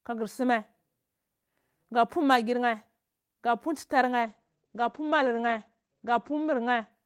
Ka gur suma ga pu magr nhen ga pu ncitar nheh ga pu malur mheh ga pu mur nhehshan